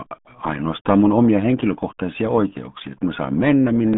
ainoastaan mun omia henkilökohtaisia oikeuksia. Että mä saan mennä minne